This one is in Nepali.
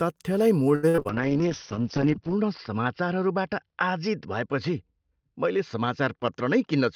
तथ्यलाई मोडेर बनाइने सनसनीपूर्ण समाचारहरूबाट आजित भएपछि मैले समाचारपत्र नै किन्न